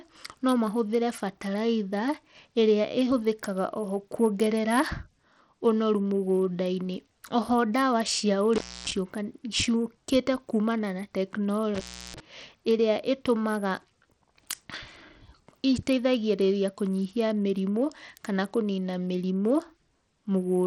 nũ mahũthĩre batalaĩtha ĩrĩa ĩhũthĩkaga oho kũogerera ũnoru mũgũnda inĩ. Oho dawa cia ciũkĩte kũmana na tekinoronjĩ ĩrĩa ĩtũmaga iteithagĩrĩrĩa kũnyihia mĩrimũ kana kũnĩna mĩrimũ mũgũnda